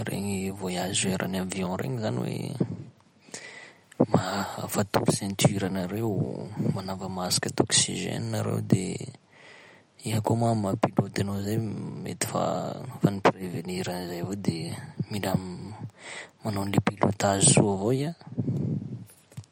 regny voyageur-an'ny avion regny zany hoe ma- afatory ceinture-nareo, manava masque d'oxygène nareo de iha koa ma amy maha pilote anao zay mety fa fa ni-prevenir an'izay avao de mila manao an'le pilotage soa avao iha.